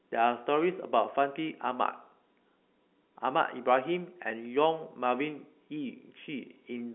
there are stories about Fandi Ahmad Ahmad Ibrahim and Yong Melvin Yik Chye in